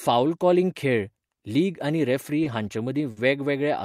foul calling खेळ, league आनी referee हांचेमदीं वेगवेगळें